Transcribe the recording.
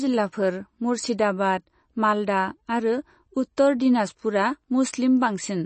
जिल्लाफोर मुर्शिदाबाद, मालदा आरो उत्तर दिनाजपुरा मुस्लिम बांसिन।